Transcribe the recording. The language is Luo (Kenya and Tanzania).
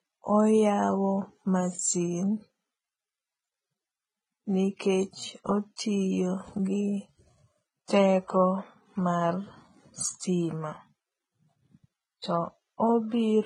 oyawo masin nikech otiyo gi teko mar sitima. To obiro